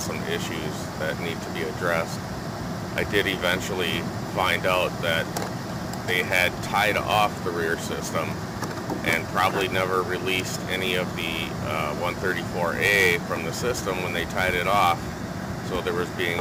some issues that need to be addressed. I did eventually find out that they had tied off the rear system and probably never released any of the 134A uh, from the system when they tied it off so there was being